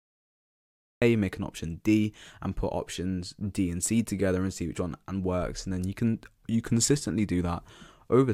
A, make an option D, and put options D and C together and see which one and works, and then you can you consistently do that over